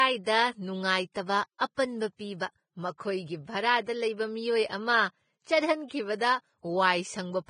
ꯂꯩꯀꯥꯏꯗ ꯅꯨꯡꯉꯥꯇꯕ ꯑꯄꯟꯕ ꯄꯤꯕ ꯃꯈꯣꯏꯒꯤ ꯚꯔꯥꯗ ꯂꯩꯕ ꯃꯤꯑꯣꯏ ꯑꯃ ꯆꯠꯍꯟꯈꯤꯕꯗ ꯋꯥꯏ ꯁꯪꯕ